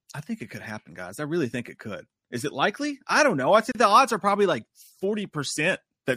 I think it could happen, guys. I really think it could. Is it likely? I don't know. I think the odds are probably like 40% that